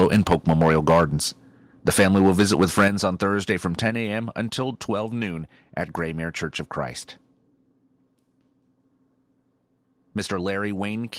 in Polk Memorial Gardens. The family will visit with friends on Thursday from 10 a.m. until 12 noon at Graymere Church of Christ. Mr. Larry Wayne